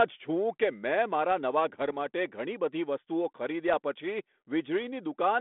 છું કે મેં મારા નવા ઘર માટે ઘણી બધી વસ્તુઓ ખરીદ્યા પછી વીજળીની દુકાન